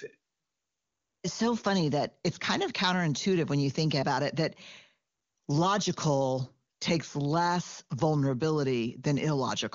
it. It's so funny that it's kind of counterintuitive when you think about it that logical takes less vulnerability than illogical.